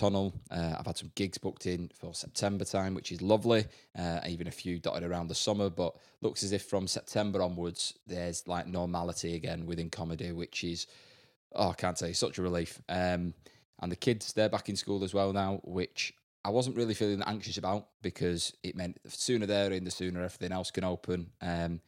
tunnel. Uh, I've had some gigs booked in for September time, which is lovely. Uh, even a few dotted around the summer, but looks as if from September onwards, there's like normality again within comedy, which is, oh, I can't say, such a relief. Um, and the kids, they're back in school as well now, which I wasn't really feeling anxious about because it meant the sooner they're in, the sooner everything else can open. Um, and